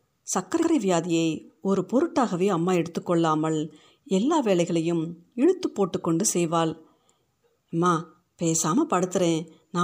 சர்க்கரை வியாதியை ஒரு பொருட்டாகவே அம்மா எடுத்துக்கொள்ளாமல் எல்லா வேலைகளையும் இழுத்து போட்டுக்கொண்டு செய்வாள் அம்மா பேசாமல் படுத்துறேன் நான்